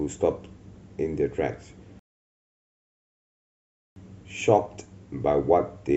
stopped in their tracks shocked by what they